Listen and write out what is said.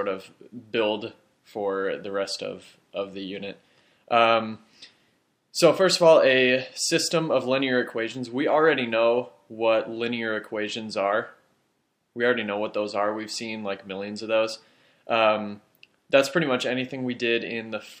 of build for the rest of, of the unit. Um, so first of all, a system of linear equations. We already know what linear equations are. We already know what those are. We've seen like millions of those. Um, that's pretty much anything we did in the